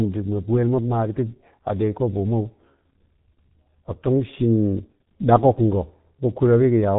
dip weel muop ma a de kobo mou, muop tong shin ɗak hok nga̱ buk kut muop yi ga̱ ya